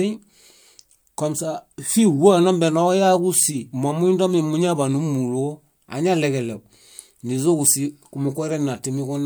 kom sa fíhuanombenoyaġusi, momuindomi múñaḃanumuloo. Añaɭeġeɭe nízoġusi mukorenatimiġunangemi